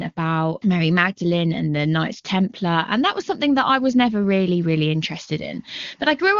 about Mary Magdalene and the Knights Templar, and that was something that I was never really, really interested in. But I grew